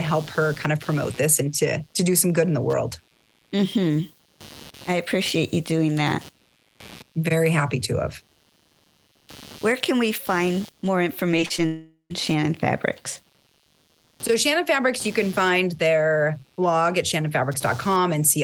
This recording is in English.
help her kind of promote this and to to do some good in the world. Hmm. I appreciate you doing that. Very happy to have. Where can we find more information Shannon Fabrics? So, Shannon Fabrics, you can find their blog at shannonfabrics.com and see